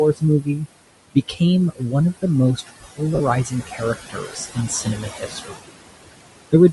Wars movie became one of the most polarizing characters in cinema history. The